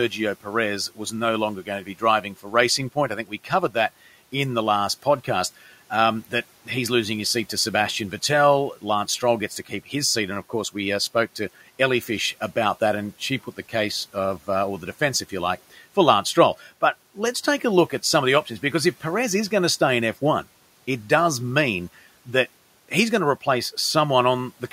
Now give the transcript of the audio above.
Sergio Perez was no longer going to be driving for Racing Point. I think we covered that in the last podcast. Um, that he's losing his seat to Sebastian Vettel. Lance Stroll gets to keep his seat, and of course, we uh, spoke to Ellie Fish about that, and she put the case of, uh, or the defence, if you like, for Lance Stroll. But let's take a look at some of the options because if Perez is going to stay in F1, it does mean that he's going to replace someone on the